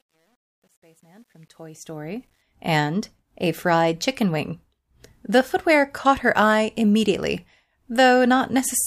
Lightyear, the spaceman from Toy Story, and a fried chicken wing. The footwear caught her eye immediately, though not